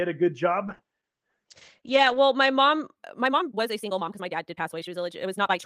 get a good job. Yeah, well, my mom, my mom was a single mom because my dad did pass away. She was illegit. It was not by choice.